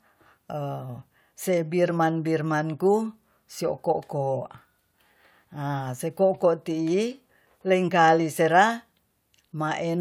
se birman-birman ku sio ko'ko se ko'ko ti lengkali sera maendol